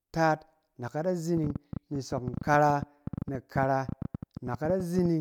anakat azining ni nsɔk nkara ni nkara, anakat azining